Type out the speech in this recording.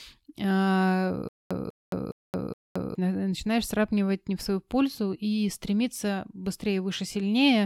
А, начинаешь сравнивать не в свою пользу и стремиться быстрее, выше, сильнее.